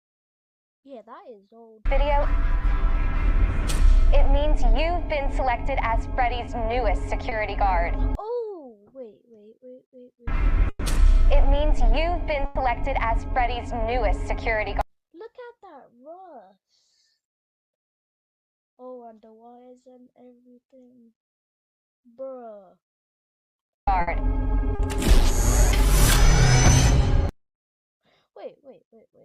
yeah, that is old. Video. It means you've been selected as Freddy's newest security guard. Oh, wait, wait, wait, wait, wait. It means you've been selected as Freddy's newest security guard plus. Oh, and the wires and everything. Bruh. Wait, wait, wait, wait,